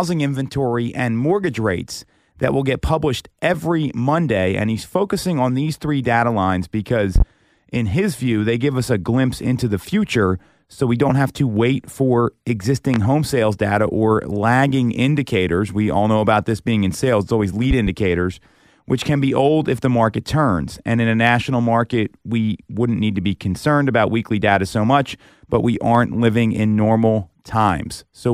housing inventory, and mortgage rates that will get published every Monday. And he's focusing on these three data lines because, in his view, they give us a glimpse into the future so we don't have to wait for existing home sales data or lagging indicators. We all know about this being in sales, it's always lead indicators, which can be old if the market turns. And in a national market, we wouldn't need to be concerned about weekly data so much, but we aren't living in normal times. So,